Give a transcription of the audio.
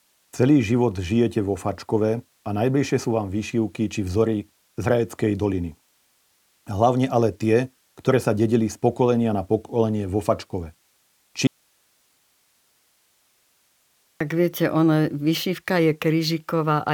Celý život žijete vo Fačkové a najbližšie sú vám vyšívky či vzory z Rajeckej doliny. Hlavne ale tie, ktoré sa dedili z pokolenia na pokolenie vo Fačkove. Čím Tak viete, ono, vyšívka je krížiková a